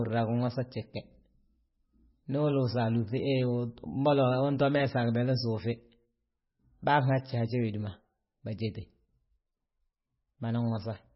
húrna a ginwosa gjif ge, ndu uluusa alúŧi, he mbolo unto meesa a gibeli suufi, baahaji haje wédi ma bajeti. Banan wosa